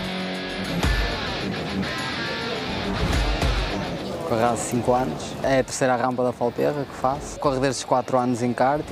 corre há 5 anos, é a terceira rampa da Falperra que faço, corre desde 4 anos em kartings,